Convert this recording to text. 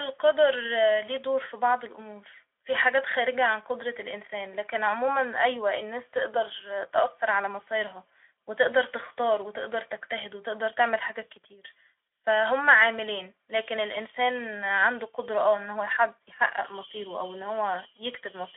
القدر ليه دور في بعض الأمور ، في حاجات خارجة عن قدرة الانسان ، لكن عموما أيوه الناس تقدر تأثر على مصايرها وتقدر تختار وتقدر تجتهد وتقدر تعمل حاجات كتير فا هما عاملين ، لكن الانسان عنده قدرة اه ان هو يحد- يحقق مصيره أو ان هو يكتب مصيره